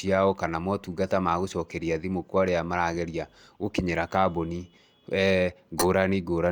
ciao kana motungata ma gũcokeria thimũ kwa arĩa marageria gũkinyĩra kambuni ngũrani ngũrani